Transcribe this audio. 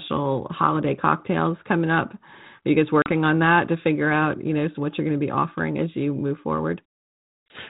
special holiday cocktails coming up? Are you guys working on that to figure out, you know, so what you're going to be offering as you move forward?